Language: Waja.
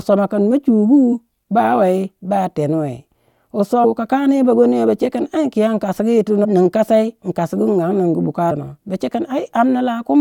soma kin ma chugu bawei ba tenuwei wusombu ka kani yi bagonyo bachekun an kiya in kasugu yir tu nin kasai in kasu angi ningu yiri tonoh bece kem nala